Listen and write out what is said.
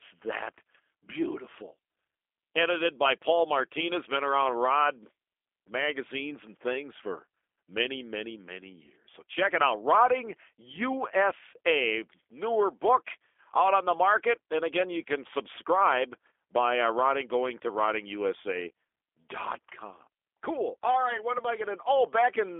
that beautiful. Edited by Paul Martinez, been around Rod magazines and things for many, many, many years. So check it out. Rodding USA, newer book out on the market. And again, you can subscribe by uh, rodding, going to roddingusa.com. Cool. All right. What am I going to? Oh, back in